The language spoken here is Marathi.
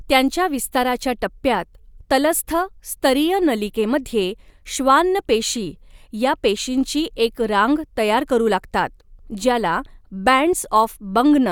त्यांच्या विस्ताराच्या टप्प्यात, तलस्थ स्तरीय नलिकेमध्ये श्वान्न पेशी या पेशींची एक रांग तयार करू लागतात ज्याला 'बँड्स ऑफ बंगनर'